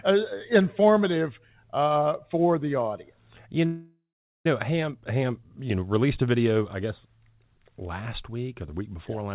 uh, informative uh, for the audience. You know, Ham, Ham, you know, released a video, I guess, last week or the week before